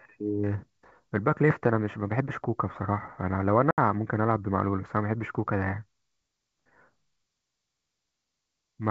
والباك ليفت انا مش ما بحبش كوكا بصراحة انا لو انا ممكن العب بمعلول بس انا ما بحبش كوكا ده يعني ما